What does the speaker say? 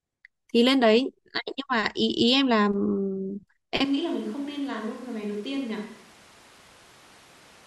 thì lên đấy Đấy, nhưng mà ý ý em là ừm, em nghĩ là mình không nên làm luôn vào ngày đầu tiên nhỉ?